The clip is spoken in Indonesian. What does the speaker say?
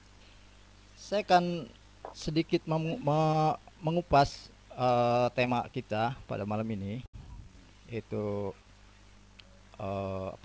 saya akan sedikit mem- mengupas uh, tema kita pada malam ini itu uh, eh, apa